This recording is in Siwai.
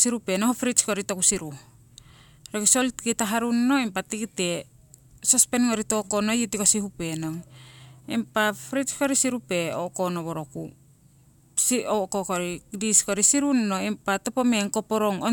sirupenong ho freeze kori toku siruh. Roki saltki taharunno impa tikite kiakia sospen ngori tokonno yii roki tiko sihupenong. impa fridge kori sirupe o'konoworoku impa dish kori sirunno topo meng o'konoworoku koporongku ong